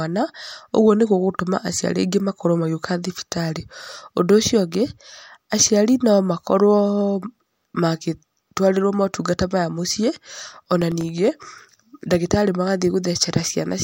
mwana. Ũguo nĩ gũgũtũma aciari aingĩ makorwo magĩũka thibitarĩ. Ũndũ ũcio ũngĩ, aciari no makorwo makĩtwarĩrwo motungata maya mũciĩ, ona ningĩ, ndagĩtarĩ magathiĩ gũcera ciana